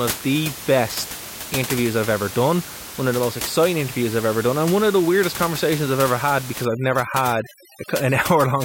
of the best interviews I've ever done, one of the most exciting interviews I've ever done, and one of the weirdest conversations I've ever had because I've never had a, an hour long